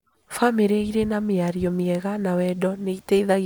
Bamĩrĩ ĩrĩ na mĩario mĩega na wendo nĩ ĩteithagia